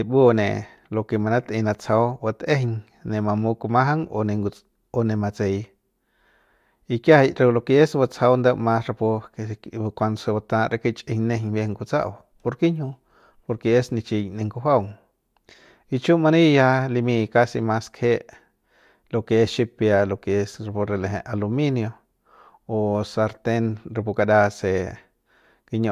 mbu ne lo ke manatei batsajau batꞌejeiñ ne mamu kumajang o ne nguts'u o ne matsey y kiajai de re lo ke es batsjau ndeu mas rapu ke de ke kuanse buta'a re kichꞌijiñ nejeiñ bien kutsa'au ¿por kinjiu? Por ke es nichiñ ne ngujuaung y chiu mani ya limy kasi mas kje lo ke es xipia, lo ke es rapu re lejep aluminio o sarten rapu kara se kiñiu